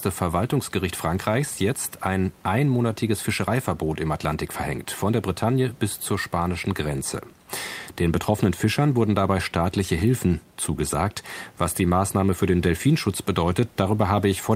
Verwaltungsgericht Frankreichs jetzt ein einmonatiges Fischereiverbot im Atlantik verhängt, von der Bretagne bis zur spanischen Grenze. Den betroffenen Fischern wurden dabei staatliche Hilfen zugesagt. Was die Maßnahme für den Delfinschutz bedeutet, darüber habe ich vor